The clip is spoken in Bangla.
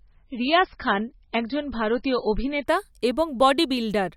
রিয়াজ খান একজন ভারতীয় অভিনেতা এবং বডি বিল্ডার।